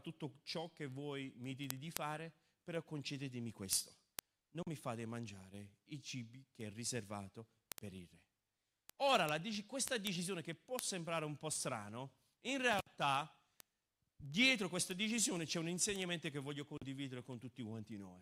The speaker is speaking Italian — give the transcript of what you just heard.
tutto ciò che voi mi dite di fare, però concedetemi questo, non mi fate mangiare i cibi che è riservato per il re. Ora, la, questa decisione che può sembrare un po' strano, in realtà Dietro questa decisione c'è un insegnamento che voglio condividere con tutti quanti noi.